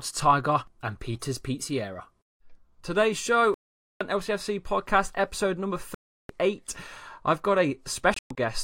Tiger, and Peter's Pizzeria. Today's show, LCFC podcast, episode number 38. I've got a special guest